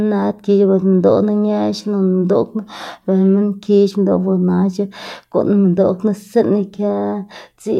nëd kix minndoꞌna ñex non minndoꞌ knu bela minn kix minndoꞌ nac̲h̲e guꞌnn minndoꞌ knu stsiꞌn ikë dziꞌn